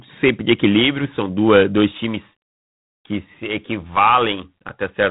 sempre de equilíbrio, são duas, dois times que se equivalem até certo